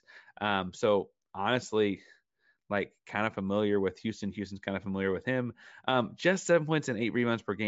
Um, so honestly, like kind of familiar with Houston. Houston's kind of familiar with him. Um, just seven points and eight rebounds per game